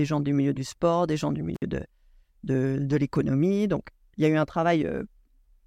gens du milieu du sport, des gens du milieu de, de, l'économie. Donc, il y a eu un travail euh,